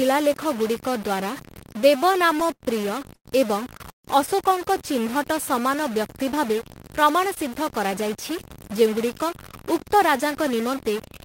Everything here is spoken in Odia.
ଶିଳାଲେଖଗୁଡ଼ିକଦ୍ଵାରା ଦେବନାମପ୍ରିୟ ଏବଂ ଅଶୋକଙ୍କ ଚିହ୍ନଟ ସମାନ ବ୍ୟକ୍ତି ଭାବେ ପ୍ରମାଣସିଦ୍ଧ କରାଯାଇଛି, ଯେଉଁଗୁଡ଼ିକ ଉକ୍ତ ରାଜାଙ୍କ ନିମନ୍ତେ